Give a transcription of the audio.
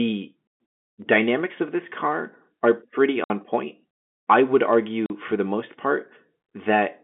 the dynamics of this car are pretty on point. I would argue, for the most part, that